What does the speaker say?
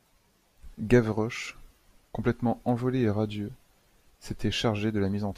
Gavroche, complètement envolé et radieux, s'était chargé de la mise en